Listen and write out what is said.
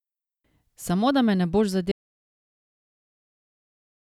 Samo da me ne boš zadel,